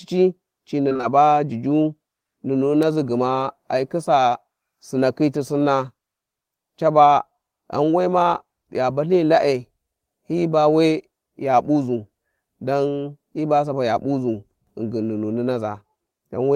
cici ci nununa ba juju nununi nazi gma a, khisa sinakhi ti sinna caba, ghan we man ya balthin ghi la'eihi bane ya p'uzu, ghingin nununi naza, ghan